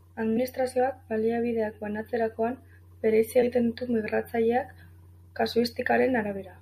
Administrazioak baliabideak banatzerakoan bereizi egiten ditu migratzaileak, kasuistikaren arabera.